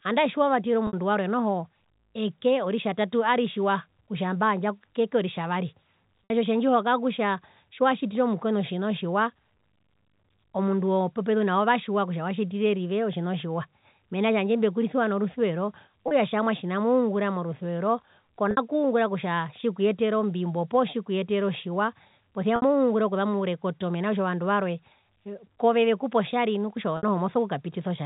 tjiwavatere omundu warwe noho eke oritjatatu aritjiwa kutja mbaandja keke oritjavari otjinaho tjendjihonga kutja tjiwatjitire omukwenu otjina otjiwa omundu wopopezu naove atjiwa kutja watjitire rive otjina otjiwa mena rokutja tjandje mbekurisiwa norusuvero okutja tjamwa tjina moungura morusuvero kona kungura kutja tjikuyetere ombimbo poo tjikuyetere otjiwa posia moungura okuza mourekoto mena rokutja ovandu varwe kove vekupa otjari okutja ove noho moso kukapitisa otjari